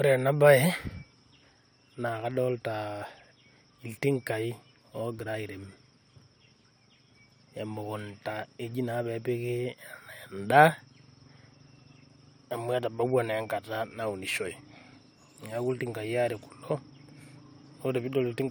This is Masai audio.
Ore ena baye naa kadolita iltingai oogira airem emekunta eji naa pee epiki en`daa amu etabawua naa enkata naunishoi. Niaku iltingai aare kulo, naa ore pee idol iltinkai